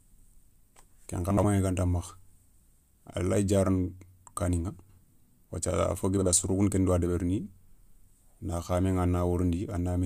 kenkha moyen ganta makha a layi diarana kaniηa, wathia a fo guebe soro kou na kendou ya débérini, na khaméηa na worindi a na